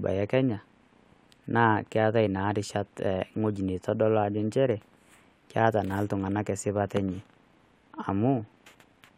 e Kenya naa keatai naa irishat ewueji naitodolu nchere naa iltung'ana esipata enye amu,